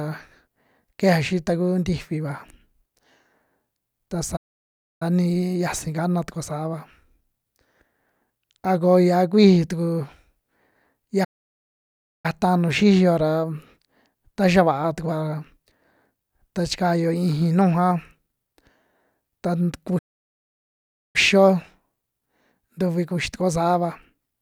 keja xii taku ntifiva ta saa ni yasi kana tukua saava, a ko yia'a kuiji tuku yata nuju xiyo ra a xa vaa tukua ra, ta chikayo iixi nujua tant kuxio ntuvi kuxi tukuo saava,